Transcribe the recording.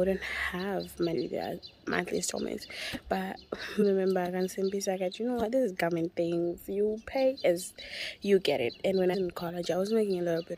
wouldn't have money do the monthly installments. But the family member and I said, you know what, this is government things. You pay as you get it. And when I in college, I was making a little bit